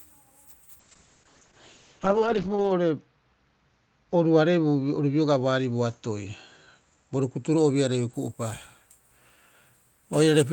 Ha bo aripu oo'ore oruarebuu oru bioga baarii boatoi, bo rukuturo'obiarei huku'upa, oirare